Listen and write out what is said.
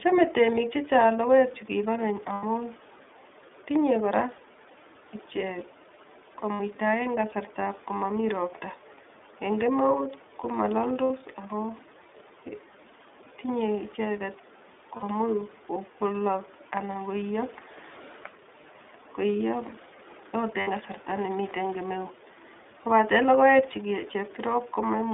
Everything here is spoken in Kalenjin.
Chomei temik chechang logoek chekipo keny amun tinyei kora ichek komuita eng kasartab komami ropta, eng kemeut komalaldos amun tinyei icheket komuch kolook anan koiiyo akot eng kasarta nemitei kemeuut, kobate logoek che kiprop komaimuchi